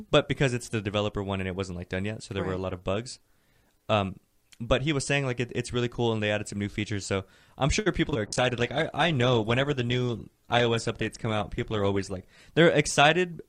but because it's the developer one and it wasn't like done yet, so there right. were a lot of bugs. Um, but he was saying like it, it's really cool and they added some new features so i'm sure people are excited like I, I know whenever the new ios updates come out people are always like they're excited